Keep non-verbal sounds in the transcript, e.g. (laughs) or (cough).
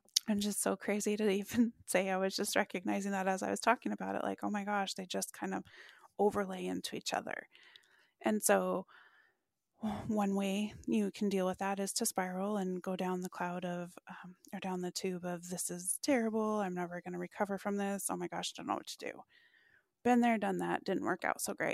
I'm just so crazy to (laughs) even say I was just recognizing that as I was talking about it, like, oh my gosh, they just kind of overlay into each other. And so one way you can deal with that is to spiral and go down the cloud of um, or down the tube of this is terrible i'm never going to recover from this oh my gosh don't know what to do been there done that didn't work out so great